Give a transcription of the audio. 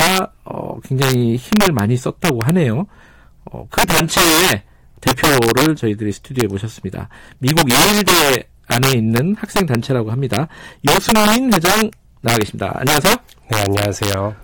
어, 굉장히 힘을 많이 썼다고 하네요. 어, 그 단체의 대표를 저희들이 스튜디오에 모셨습니다. 미국 예일대 안에 있는 학생 단체라고 합니다. 유승민 회장 나와 계십니다. 안녕하세요. 네, 안녕하세요.